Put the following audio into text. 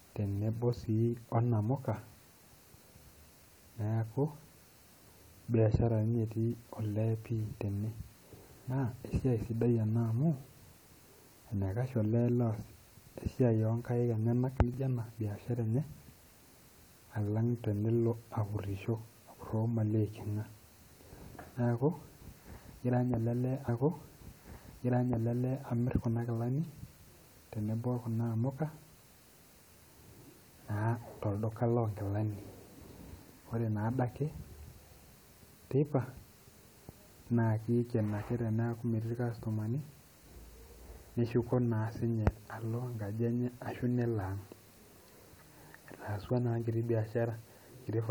tenebo onamuka neaku biashara ninye etii olee tene na esiaia sapuk amu enikash olee oas esiai onkaik nijo ena biashara enye alang tenilo apurisho neaku egira nye elelee amir kuna kilani tenebo okuna aamuka tolduka lonkilani neaku ore adake teipa na kiken ake teneaku metii irkastomani neshuko alo enkaji enye ashu elo aang etaasua na enkiti